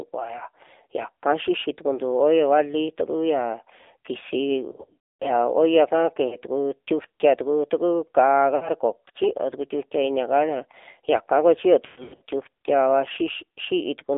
ntuvaya yaka xixi tukuntu olla vali takuya kisi u ya olla ka keje tuku tiutia tuku ka'á ra ko chiyo tuku tiutia'ka ra yaka kua chiyo tuku loo tiutiava xi- xii